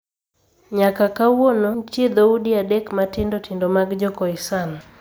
Nyaka kawuono, nitie dhoudi adek matindo tindo mag Jo-Khoisan.